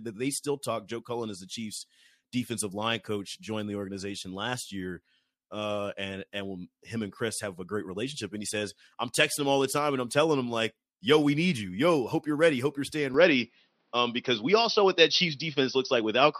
that they still talk Joe Cullen as the Chiefs defensive line coach joined the organization last year. Uh, and and him and Chris have a great relationship. And he says, I'm texting him all the time and I'm telling him, like, yo, we need you. Yo, hope you're ready. Hope you're staying ready. Um, because we all saw what that Chiefs defense looks like without